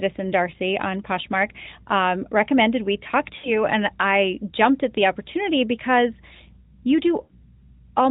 Citizen Darcy on Poshmark um, recommended we talk to you. And I jumped at the opportunity because you do